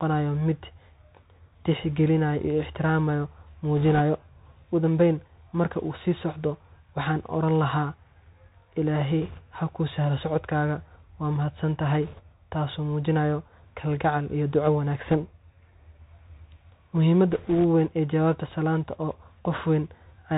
noqonayo miid tixgelinayo ixtiraamayo muujinayo ugu dambayn marka uu sii socdo waxaan oran lahaa Ilaahay ha kuu sahlo socodkaaga waa mahadsan tahay taas oo muujinayo kalgacal iyo duco wanaagsan Muhiimadda ugu weyn ee jawaabta salaanta oo qof weyn